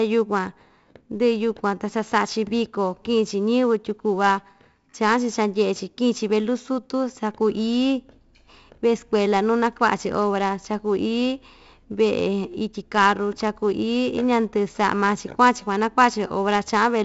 yukuan ndɨ'ɨ yukuan ta cha sa'a‑chi viko ki'in‑chi ñɨvɨ tyuku'va cha'an‑chi chandye'e‑chi ki'in‑chi velu sútu saku‑ií ve'e skuela nu naku'va‑chi obra chaku‑ií ve'e ityi karu chaku‑ií indya ndɨ sa'a maa‑chi kua'an‑chi kuanaku'a‑chi obra cha'an